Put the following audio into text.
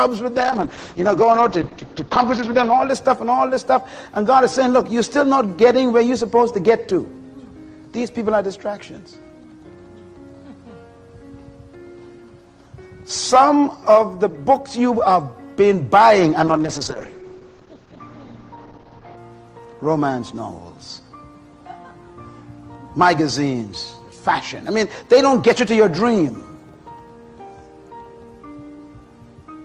with them and, you know, going out to, to, to conferences with them and all this stuff and all this stuff. And God is saying, look, you're still not getting where you're supposed to get to. These people are distractions. Some of the books you have been buying are not necessary romance novels, magazines, fashion. I mean, they don't get you to your dream.